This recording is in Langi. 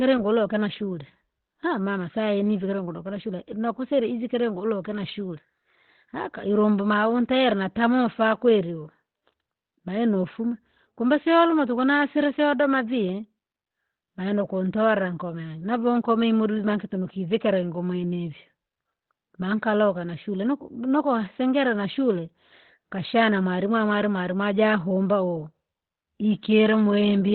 kiri nguloke nashule, mama saa hii nivikire ngoo kulokera shure i- nakusera ivikire ngoo uloke na shule, aka ilumbu mauntera natamafaa kweri ulu, bae nofuma, kumbe siolumo tuku na silasio odoma vii, mayuno ukuntora nkomee navo nkome imuri make ntonikivikira ingoo mwenevi. Maa nkaloka nashule nuku nokoa singera na shule, ukashana mwari mwa- mwari mwa- mwajahumba huu, ikyere mwembiha